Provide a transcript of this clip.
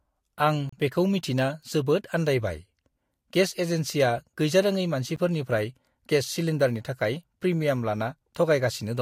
आं बेखौ मिथिना जोबोद आन्दायबाय, गेस एजेन्सिआ गैजारोङै मानसिफोरनिफ्राय गेस सिलिन्डारनि थाखाय प्रिमियाम लाना थगायगासिनो